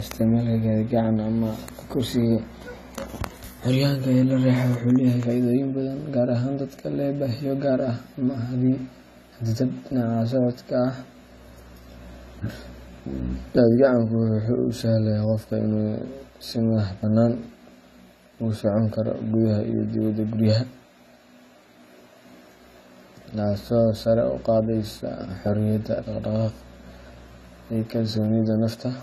Isticmaalka gaadhi-gacan ama kursiga curyaanka ee la riixo wuxuu leeyahay faa’iidooyin badan, gaar ahaan dadka leh baahiyo gaar ah ama xaddidaad dhinaca socodka ah. Gaadhi-gacanku wuxuu u sahlayaa qofka inuu si madaxbannaan ugu socon karo gudaha iyo dibadda guryaha, taasoo sare u qaadaysa xorriyadda dhaqdhaqaaq iyo kalsoonida nafta.